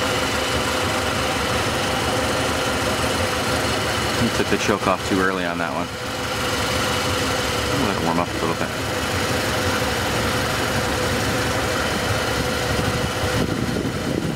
took the choke off too early on that one. I'm gonna warm up a little bit.